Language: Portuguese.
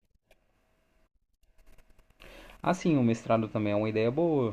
Assim, o mestrado também é uma ideia boa.